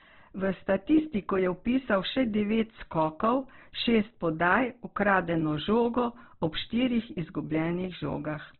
V statistiko je vpisal še devet skokov, šest podaj, ukradeno žogo, ob štirih izgubljenih žogah.